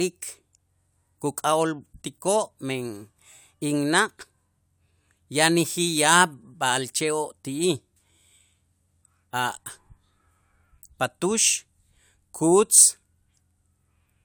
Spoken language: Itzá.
kuk'a'ooltikoo' men inna', yanäjij yaab' b'a'alche'oo' ti'ij a' patux, kutz,